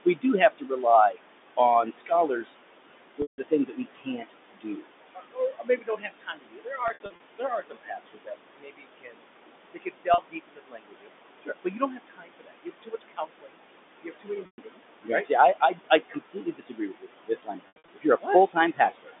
we do have to rely on scholars for the things that we can't do, or, or, maybe don't have time to do. There are some there are some pastors that maybe can they could delve deep into the languages. Sure, but you don't have time for that. You have too much counseling. You have too many meetings. Yeah, okay, right? see, I, I I completely disagree with this this line of thinking. If you're a full time pastor,